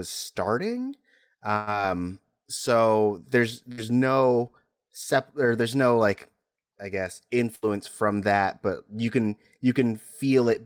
starting. Um, so there's there's no sep- or there's no like I guess influence from that, but you can you can feel it